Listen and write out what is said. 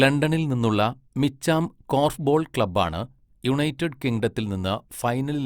ലണ്ടനിൽ നിന്നുള്ള Mitcham korfball ക്ലബ്ബാണ് യുണൈറ്റഡ് കിംഗ്ഡത്തിൽ നിന്ന് ഫൈനലിലെത്തിയ